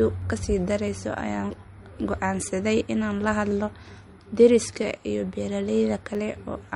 ka sii dareyso ayaan go’aansaday inaan la hadlo deriskay iyo beeraleyda kale oo